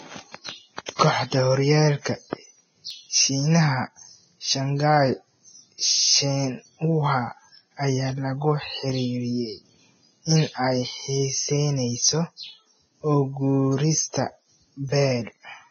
(ESPN) Kooxda horyaalka Shiinaha Shanghai Shenhua ayaa lagu xiriiriyay in ay xiiseyneyso u guurista Bale.